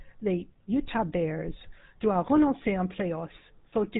les Utah Bears, doit renoncer en playoffs faute de